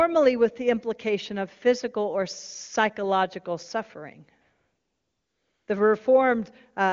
normally with the implication of physical or psychological suffering. The Reformed uh,